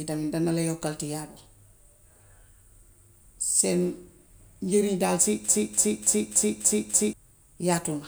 tamit dana la yokkal ca yàlla. Seen njëriñ daal si yaatu na